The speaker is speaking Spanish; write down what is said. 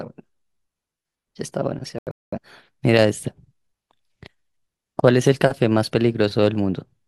bueno, sí está bueno, se aguanta. Mira esta. ¿Cuál es el café más peligroso del mundo?